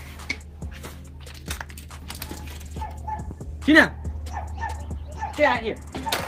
Gina! Get out of here!